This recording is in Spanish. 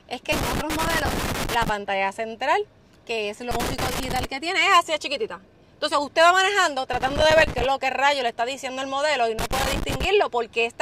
Es que en otros modelos la pantalla central, que es lo único digital que tiene, es así chiquitita. Entonces usted va manejando tratando de ver qué es lo que rayo le está diciendo el modelo y no puede distinguirlo porque es